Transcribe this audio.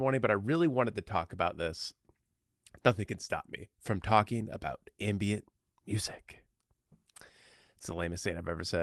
morning. But I really wanted to talk about this. Nothing can stop me from talking about ambient music. It's the lamest thing I've ever said.